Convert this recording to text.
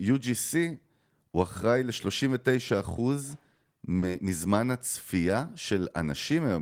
ש-UGC הוא אחראי ל-39 אחוז מזמן הצפייה של אנשים היום,